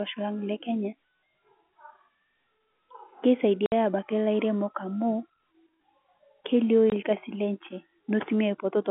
teloshoo lang lekenyaa keisaidia abaki lairemok amuu keilioyuu lkazii lenshee notumii aipoto